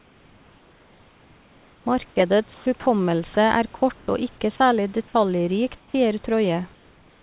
- Markedets hukommelse er kort og ikke særlig detaljrikt, sier Troye.